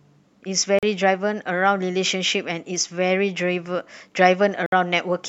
it's very driven around relationship and it's very driven around networking